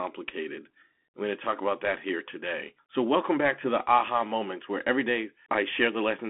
complicated. I'm going to talk about that here today. So, welcome back to the aha moments where every day I share the lessons